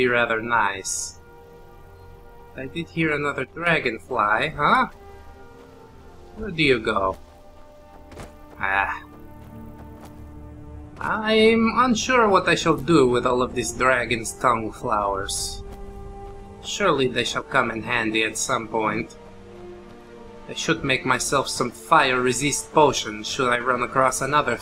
be rather nice. I did hear another dragonfly, huh? Where do you go? Ah, I'm unsure what I shall do with all of these dragon's tongue flowers. Surely they shall come in handy at some point. I should make myself some fire-resist potion should I run across another